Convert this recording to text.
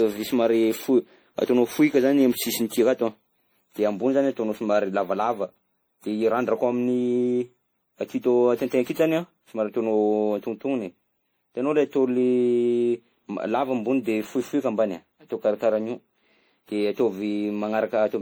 ataovy somary fohy ataonao fohika zany am'sisiny ty akato de ambony zany ataonao somary lavalava de i randrako amin'ny aketo antaintay aketo zany a somary ataonao antonontonony, hitanao le atao le m- lava ambony de fohifohika ambany a? Atao karakarahan'io, de ataovy magnaraka ataovy